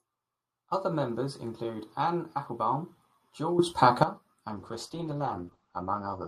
Other members include, Anne Applebaum, George Packer, and Christina Lamb, among others.